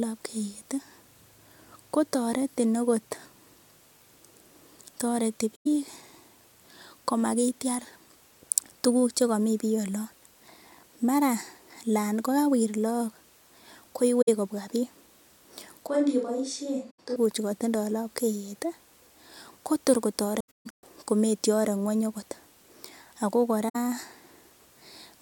lapkeiyet kotaretin okot tareti bik komakitiar tuguk chekamin bi olon mara Alan kokawir lagok koiwek kobwa bik konibaishen tuguk chetindo lapkeiyet Kotor kotaretin kometiare ngweny okot agogora